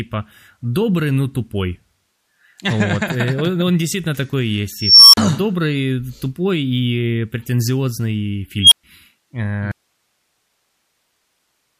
типа, добрый, но тупой. Вот. Э, он, он действительно такой и есть, добрый, тупой и претензиозный фильм. mm